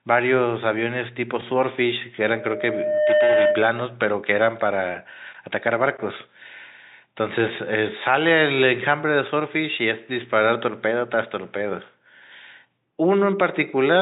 varios aviones tipo Swordfish, que eran creo que bi- tipo biplanos, pero que eran para atacar barcos. Entonces eh, sale el enjambre de Swordfish y es disparar torpedo tras torpedo. Uno en particular